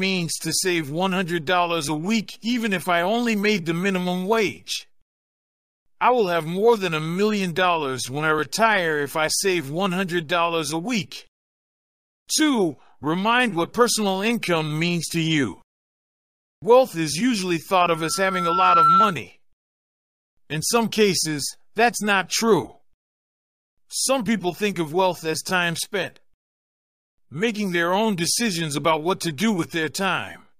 means to save $100 a week even if I only made the minimum wage. I will have more than a million dollars when I retire if I save $100 a week. 2. Remind what personal income means to you. Wealth is usually thought of as having a lot of money. In some cases, that's not true. Some people think of wealth as time spent, making their own decisions about what to do with their time.